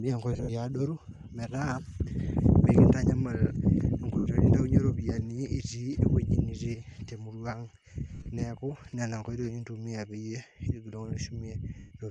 inkoitoi adoru metaa mekintanyamal enkoitoi nintayunyie iropiyiani itii ewueji nitii te emurua aang', neeku nena oitoi kintumia peyie kishum